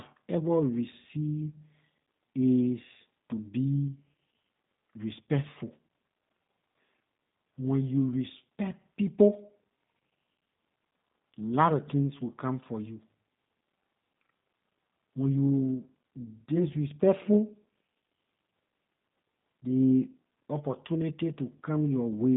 ever received is to be respectful. When you respect people lot of things will come for you. When you disrespectful, the opportunity to come yor way